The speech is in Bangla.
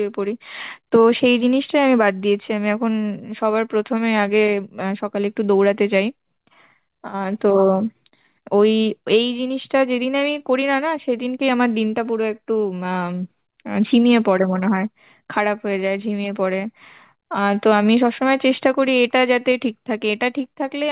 পড়ি তো সেই জিনিসটাই আমি বাদ দিয়েছি আমি এখন সবার প্রথমে আগে আহ, সকালে একটু দৌড়াতে যাই আহ, তো ওই এই জিনিসটা যেদিন আমি করি না না সেদিনকেই আমার দিনটা পুরো একটু আম, আহ, ঝিমিয়ে পড়ে মনে হয় খারাপ হয়ে যায় ঝিমিয়ে পড়ে আহ, তো আমি সবসময় চেষ্টা করি এটা যাতে ঠিক থাকে এটা ঠিক থাকলে